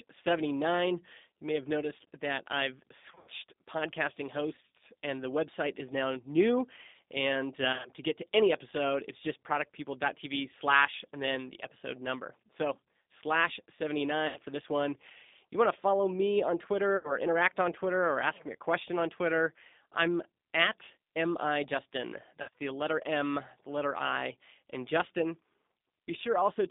79. You may have noticed that I've switched podcasting hosts and the website is now new. And uh, to get to any episode, it's just productpeople.tv slash and then the episode number. So slash 79 for this one. You want to follow me on Twitter interact on Twitter or ask me a question on Twitter? I'm at M I Justin. That's the letter M, the letter I, and Justin. Be sure also